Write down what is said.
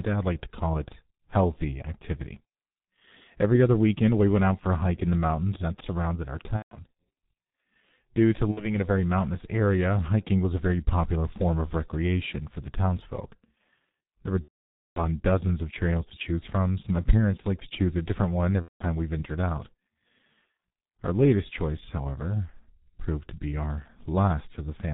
dad liked to call it, healthy activity. Every other weekend, we went out for a hike in the mountains that surrounded our town. Due to in a very mountainous area, hiking was a very popular form of recreation for the townsfolk. There were upon dozens of trails to choose from, so my parents liked to choose a different one every time we ventured out. Our latest choice, however, proved to be our last as a